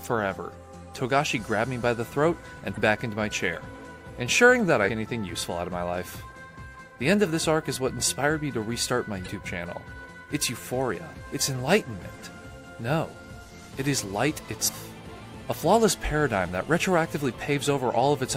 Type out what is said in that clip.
forever, Togashi grabbed me by the throat and back into my chair, ensuring that I anything useful out of my life. The end of this arc is what inspired me to restart my YouTube channel. It's euphoria, it's enlightenment. No, it is light itself. A flawless paradigm that retroactively paves over all of its